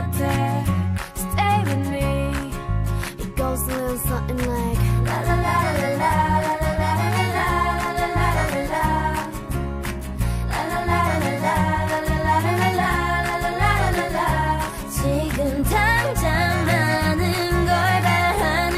곁에 Stay with me It goes a little something like